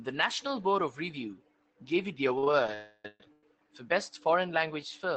The National Board of Review gave it the award for Best Foreign Language Film.